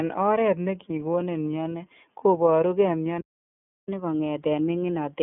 En oret ne kigonin mioni, koporuge mioni kongeten minginotet.